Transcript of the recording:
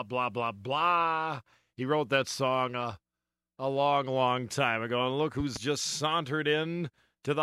blah, blah, blah. He wrote that song uh, a long, long time ago. And look who's just sauntered in to the